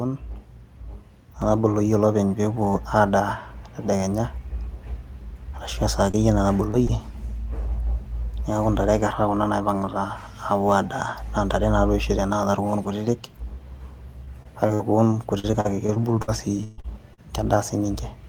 ,nataboloyie olopeny pepuo adaa tedekenya arashu esaa akeyie nataboloyie, niaku ntare ekerra kuna naipangita pepuo adaa naa ntare natoishote naata ilkuon kutitik kake ilkuo kutitik kake ketubulutua sii kedaa sininje